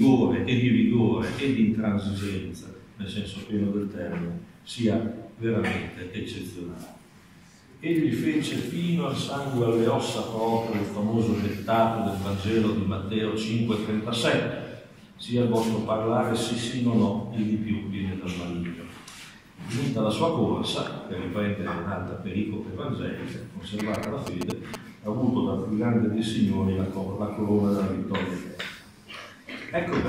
rigore e di rigore e di intransigenza, nel senso pieno del termine, sia veramente eccezionale egli fece fino al sangue e alle ossa proprio il famoso dettato del Vangelo di Matteo 5,37. Sia il vostro parlare sì sì no no, e di più viene dal maligno. Finita la sua corsa, per riprendere un'altra pericola evangelica, conservata la fede, ha avuto dal più grande dei signori la, la corona della vittoria. Ecco